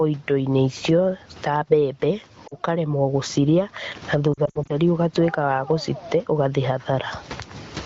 indo-inĩ icio, ta mbembe. Ũkaremwo gũcirĩa na thutha mũtheri ũgatuĩka wa gũcite ũgathiĩ hathara.